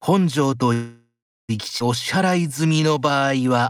本条と行きお支払い済みの場合は